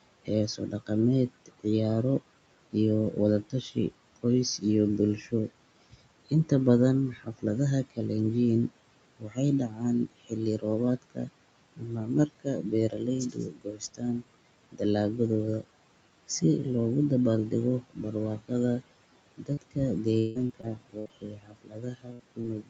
heeso dhaqameed, ciyaaro iyo wadatashi qoys iyo bulsho. Inta badan, xafladaha Kalenjin waxay dhacaan xilli-roobaadka ama marka beeralaydu goostaan dalaggooda, si loogu dabaaldego barwaaqada. Dadka deegaanka waxay xafladaha ku muujiyaan